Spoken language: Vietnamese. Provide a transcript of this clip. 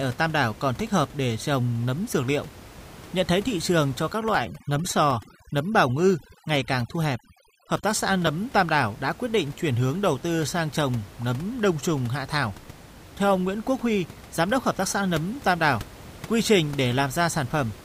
ở Tam Đảo còn thích hợp để trồng nấm dược liệu. Nhận thấy thị trường cho các loại nấm sò, nấm bào ngư ngày càng thu hẹp, Hợp tác xã nấm Tam Đảo đã quyết định chuyển hướng đầu tư sang trồng nấm đông trùng hạ thảo. Theo ông Nguyễn Quốc Huy, giám đốc hợp tác xã nấm Tam Đảo, quy trình để làm ra sản phẩm